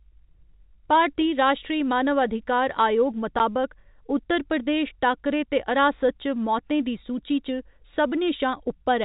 भारती राश्ट्री मानवाधिकार आयोग मताबक, उत्तर प्रदेश टाक्करे ते हरासत च मौतें दी सूची च सभनें शा उप्पर